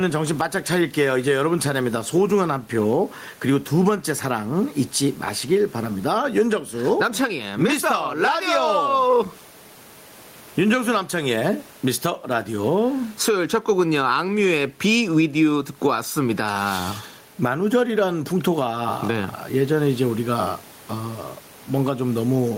정신 바짝 차릴게요. 이제 여러분 차례입니다. 소중한 한 표. 그리고 두 번째 사랑 잊지 마시길 바랍니다. 윤정수. 남창희의 미스터 라디오. 윤정수 남창희의 미스터 라디오. 수요일 첫 곡은요. 악뮤의 Be With You 듣고 왔습니다. 만우절이란 풍토가 네. 예전에 이제 우리가 어, 뭔가 좀 너무